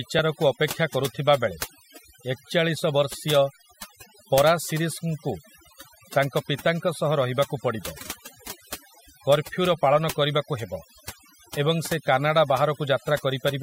ବିଚାରକୁ ଅପେକ୍ଷା କରୁଥିବାବେଳେ, ଏକଚାଳିଶ ବର୍ଷୀୟ ପରାସିରିସ୍‌ଙ୍କୁ ତାଙ୍କ ପିତାଙ୍କ ସହ ରହିବାକୁ ପଡ଼ିବ, କର୍ଫ୍ୟୁର ପାଳନ କରିବାକୁ ହେବ ଏବଂ ସେ କାନାଡା ବାହାରକୁ ଯାତ୍ରା କରିପାରିବେ